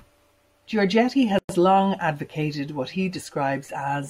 Georgetti has long advocated what he describes as